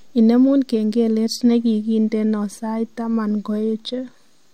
Inemu kengelet negigindeno sait taman ngoeche